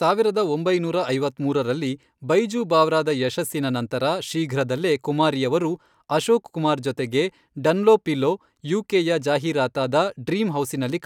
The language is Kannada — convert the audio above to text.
ಸಾವಿರದ ಒಂಬೈನೂರ ಐತ್ಮೂರರಲ್ಲಿ ಬೈಜೂ ಬಾವ್ರಾದ ಯಶಸ್ಸಿನ ನಂತರ, ಶೀಘ್ರದಲ್ಲೇ ಕುಮಾರಿಯವರು ಅಶೋಕ್ ಕುಮಾರ್ ಜೊತೆಗೆ ಡನ್ಲೋಪಿಲೋ ಯು.ಕೆ.ಯ ಜಾಹೀರಾತಾದ ಡ್ರೀಮ್ ಹೌಸಿನಲ್ಲಿ